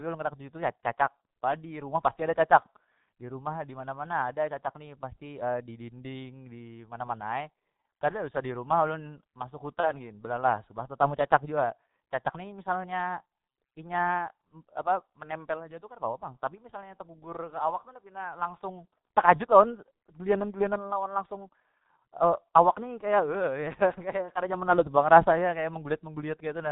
tapi ulun kada ketuju tu ya cacak pa dirumah pasti ada cacak dirumah dimana- mana ada cacak ni pasti didinding dimana- mana ai kada usah dirumah ulun masuk hutan gin belalah suah tetamu cacak jua cacak ni misalnya inya apa menempel haja tu kada papa pang tapi misalnya tegugur ke awak tu nah pina langsung tekajut lawan gelianan- gelianan lawan langsung awak ni kaya kaya kada nyaman lalu tu pang rasanya kaya mengguliat- mengguliat ketu na.